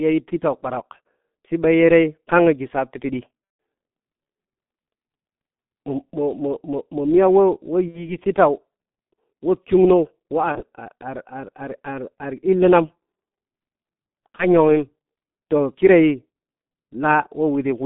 yayayi sitau ɓarak shiɓayɛrɛ kanghig shap ti ɓiɗi mo-mo mike miya wɔyigi sitau wo kuggnɔ w arar-ar-ar inlinagh ka nyoi toh kiyɛ lawɔȝɛwɔȝɛg.